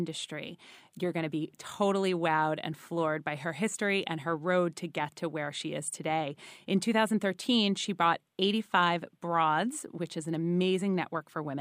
industry. You're going to be totally wowed and floored by her history and her road to get to where she is today. In 2013, she bought 85 Broads which is an amazing network for women.